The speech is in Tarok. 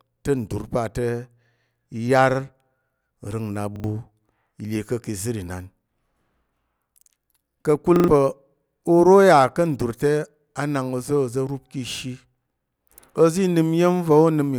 te ndur pa te i yar nrəng nnap ɓu i le ko ki izər inan. Ka̱kul pa̱ oro yà ka̱ ndur te, a nak oza̱ rup ki ishi oza̱ i nəm iya̱m va̱ onəm ɗom